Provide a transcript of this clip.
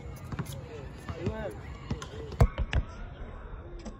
Yeah.